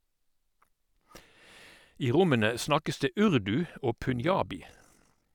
I rommene snakkes det urdu og punjabi.